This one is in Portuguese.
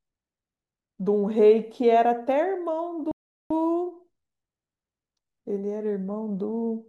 de um rei que era até irmão do. Ele era irmão do.